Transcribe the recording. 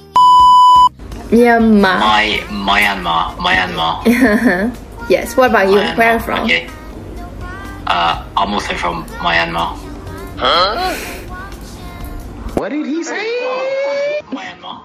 Myanmar. My, Myanmar. Myanmar. yes, what about you? Myanmar. Where from? Okay. Uh, I'm also from Myanmar. Huh? What did he say? Hey. Myanmar.